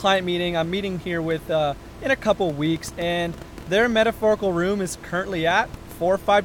client meeting. I'm meeting here with uh, in a couple weeks, and their metaphorical room is currently at four or five